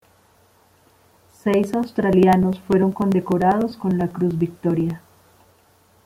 Seis australianos fueron condecorados con la Cruz Victoria.